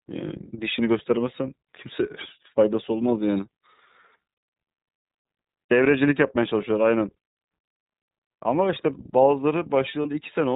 Yani dişini göstermezsen kimse faydası olmaz yani. Devrecilik yapmaya çalışıyorlar aynen. Ama işte bazıları başlayalı iki sene